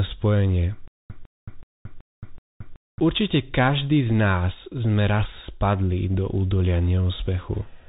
spojenie? určite každý z nás sme raz spadli do údolia neúspechu.